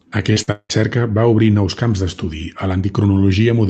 Aquesta recerca va obrir nous camps d'estudi a l'endocrinologia